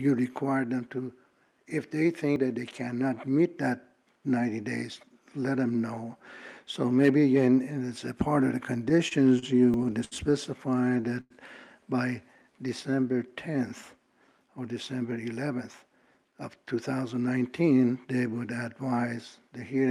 you, require them to, if they think that they cannot meet that 90 days, let them know. So maybe in, in it's a part of the conditions you would specify that by December 10th or December 11th of 2019, they would advise the hearing